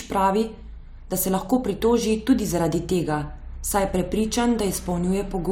pravi, da se lahko pritoži tudi zaradi tega, saj je prepričan, da izpolnjuje